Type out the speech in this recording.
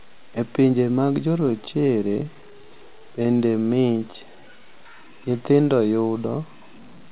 E pinje mag jorochere bende mich nyithindo yudo